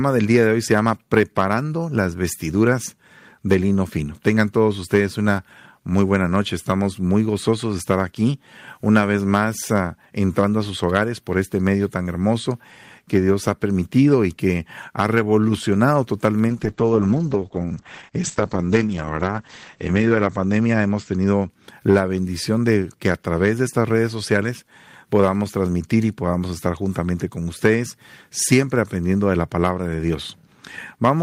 del día de hoy se llama Preparando las vestiduras de lino fino. Tengan todos ustedes una muy buena noche. Estamos muy gozosos de estar aquí, una vez más ah, entrando a sus hogares por este medio tan hermoso que Dios ha permitido y que ha revolucionado totalmente todo el mundo con esta pandemia, ¿verdad? En medio de la pandemia hemos tenido la bendición de que a través de estas redes sociales podamos transmitir y podamos estar juntamente con ustedes, siempre aprendiendo de la palabra de Dios. Vamos